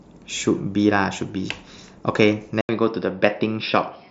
should be lah should be okay then we go to the betting shop